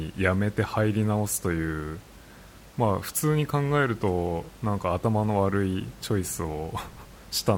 辞めて入り直すというまあ普通に考えるとなんか頭の悪いチョイスを した